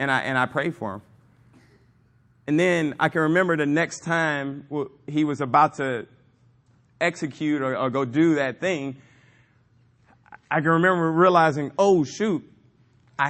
And I and I prayed for him. And then I can remember the next time he was about to execute or, or go do that thing, I can remember realizing, oh, shoot, I